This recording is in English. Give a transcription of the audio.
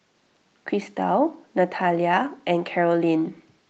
Christal Natalya and Karolyn